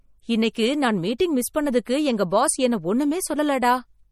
இன்னைக்கு நான் meeting miss பண்ணதுக்கு எங்க பாஸ் என்ன ஒண்ணுமே சொல்லல டா!